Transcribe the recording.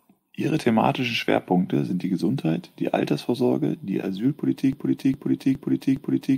Ihre thematischen Schwerpunkte sind die Gesundheit, die Altersvorsorge, die Asylpolitik